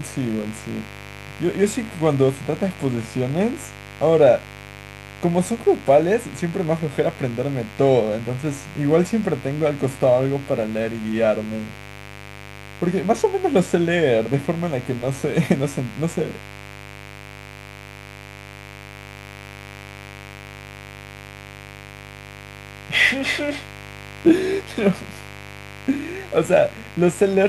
sí, igual sí. Yo, yo sí que cuando se trata de exposiciones, ahora, como son grupales, siempre me da flojera aprenderme todo, entonces igual siempre tengo al costado algo para leer y guiarme. Porque más o menos lo sé leer, de forma en la que no se, no se, no se ve. Pero, o sea, lo sé leer